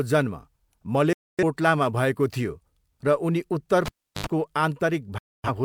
जन्म मलेरकोट्लामा भएको थियो र उनी उत्तर प्रदेशको आन्तरिक